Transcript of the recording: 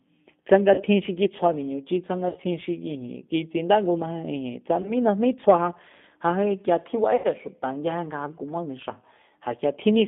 tsanga tjin xi kitsjua niñuchi tsanga tjin xi ijin kitsinda nguna ijin tsa mi najmí tsjua ja ja k'ia tjiba'ere nguije xuta nga ja kuma mixáa ja k'ia tjinis'ui